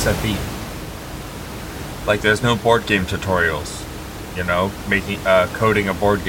a theme. Like there's no board game tutorials you know, making uh, coding a board